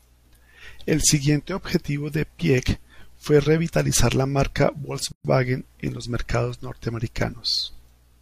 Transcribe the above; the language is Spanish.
El siguiente objetivo de Piëch fue revitalizar la marca Volkswagen en los mercados norteamericanos.